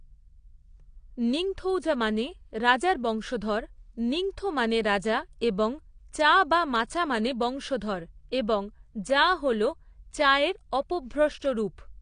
নিংথৌজা মানে রাজার বংশধর; নিংথো মানে রাজা এবং চা বা মাচা মানে বংশধর এবং জা হল চা এর অপভ্র্রষ্ট রূপ।